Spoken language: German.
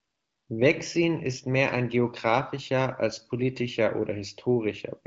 Vexin ist mehr ein geografischer als politischer oder historischer